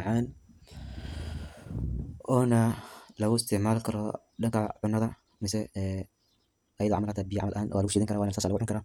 umacan, ona laguisticmalkaro danka cunada mise ee ayada camal hata biya camal ahan walagushidankaraa, wana sas aya lagucunkara,